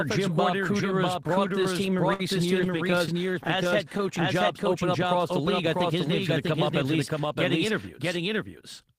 offensive coordinator Jim Bob Cooter has brought this team in recent years? Because as head coaching jobs open up across the league, I think his name's going to come up at least getting interviews.